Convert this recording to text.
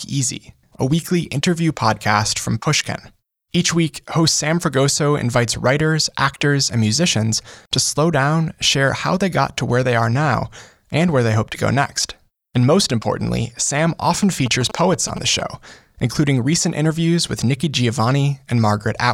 Easy, a weekly interview podcast from Pushkin. Each week, host Sam Fragoso invites writers, actors, and musicians to slow down, share how they got to where they are now, and where they hope to go next. And most importantly, Sam often features poets on the show, including recent interviews with Nikki Giovanni and Margaret